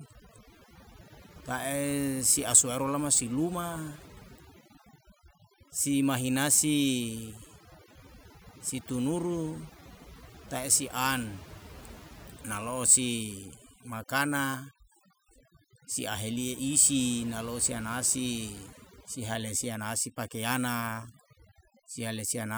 ta'e si a suaeru olama si luma si mahina si tunuru ta'e si an, nalo'o si makana si ahelie isi nalo si anasi si hale si anasi pakeana si hale si